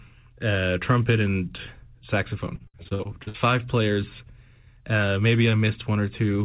a uh, trumpet, and saxophone. So just five players. Uh, maybe I missed one or two.